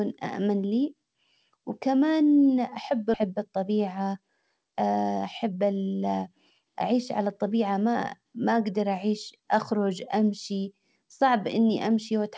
اأمن لي. وكمان احب احب الطبيعة. احب اعيش على الطبيعة ما ما اقدر اعيش اخرج امشي. صعب اني امشي